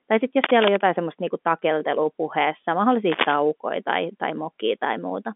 tai sitten jos siellä on jotain semmoista niinku takeltelua puheessa, mahdollisia taukoja tai, tai mokia tai muuta.